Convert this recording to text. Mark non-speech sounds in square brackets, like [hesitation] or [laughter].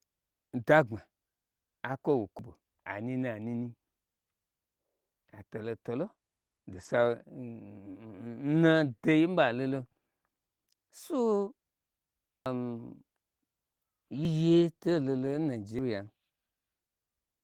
da gb. a akwoɓo kwo ɓo anini anini, atolo tolo do saura [hesitation] adoi n ɓalolo so am yeye to lolon n ni jeriyam